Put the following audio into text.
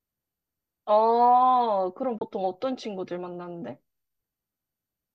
아, 그럼 보통 어떤 친구들 만나는데?